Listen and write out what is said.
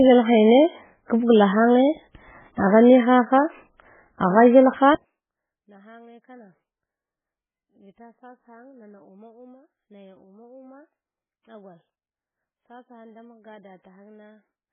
nduʒshinhi ne gargla hange agha mihaha agha ʒshilha nahange kana vita shashang nana uma uma naya uma uma tagwal tsatsahand da maghaga datahang na